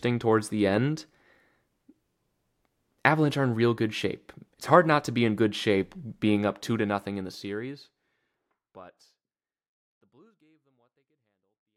towards the end. Avalanche are in real good shape. It's hard not to be in good shape being up 2 to nothing in the series, but the Blues gave them what they could handle. The